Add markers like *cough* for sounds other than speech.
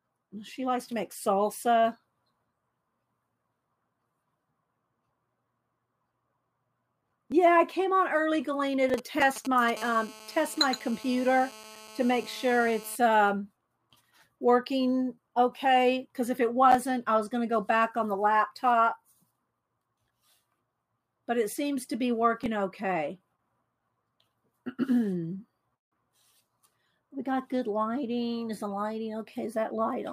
She likes to make salsa. Yeah, I came on early, Galena, to test my um test my computer to make sure it's um, working okay. Because if it wasn't, I was going to go back on the laptop. But it seems to be working okay. *clears throat* we got good lighting. Is the lighting okay? Is that light